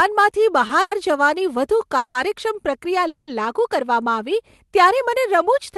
દુકાનમાંથી બહાર જવાની વધુ કાર્યક્ષમ પ્રક્રિયા લાગુ કરવામાં આવી ત્યારે મને રમુજ